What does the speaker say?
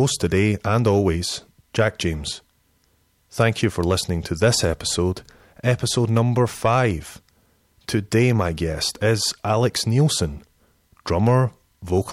host today and always, Jack James. Thank you for listening to this episode, episode number five. Today, my guest is Alex Nielsen, drummer, vocalist,